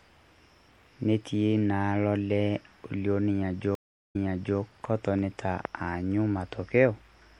netii naa olee olio ninye ajo kototinita aanyu matokeo,